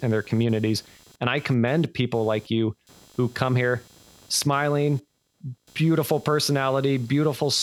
and their communities. And I commend people like you who come here smiling, beautiful personality, beautiful